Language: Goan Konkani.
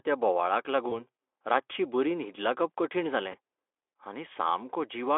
त्या बोवाळाक लागून रातची बरी न्हीद लागप कठीण जालें, आनी सामको जिवाक